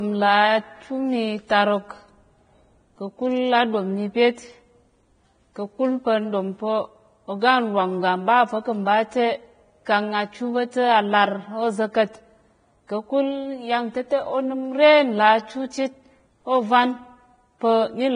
nlà achu mi itarok ka̱kul á ɗom mi byét, ka̱kul pa̱ n ɗom pa̱ oga nlwàk ngga mɓa va̱ kà̱ mɓa te kang achu va̱ ta̱ a lar ka̱ ôza̱ ka̱t, ka̱kul ǹyang ta̱ te onəm re nlà achu chit ôvan pa̱ mí